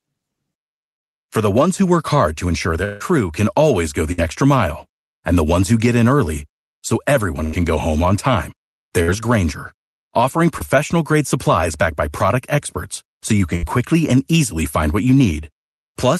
For the ones who work hard to ensure their crew can always go the extra mile, and the ones who get in early so everyone can go home on time, there's Grainger, offering professional grade supplies backed by product experts so you can quickly and easily find what you need. Plus,